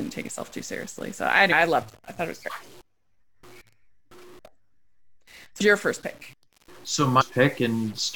didn't take itself too seriously. So anyway, I loved it. I thought it was great. So, your first pick? So, my pick, and